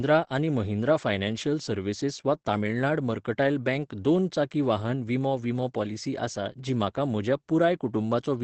आनी Mahindra financial services वा Tamilnad mercantile bank दोन चाकी वाहन विमो विमो पॉलिसी आसा जी म्हाका म्हज्या पुराय कुटुंबाचो